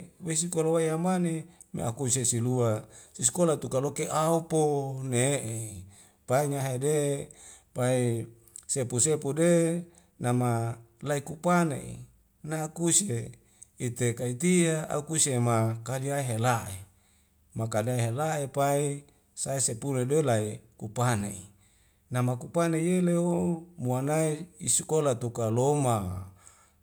wei sikola wae ya mane ma akuse si lua si skola tuka kaloke au po me'e painya ha'ede pae sepu sepu de nama lai kupane'i nae akuse ite kaitia akuse ma kadeya hela'e makadai hela'e pai sae sepu lelue lae kupane'i nama kupane yeu leo muanae iskola tuka loma